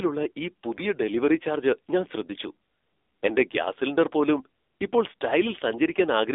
ഈ പുതിയ delivery charge ഞാൻ ശ്രദ്ധിച്ചു. എന്റെ ഗ്യാസ് സിലിണ്ടർ പോലും ഇപ്പോൾ സ്റ്റൈലിൽ സഞ്ചരിക്കാൻ